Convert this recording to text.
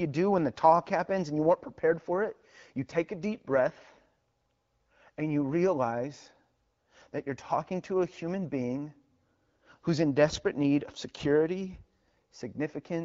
you do when the talk happens and you weren't prepared for it? You take a deep breath and you realize that you're talking to a human being who's in desperate need of security, significance,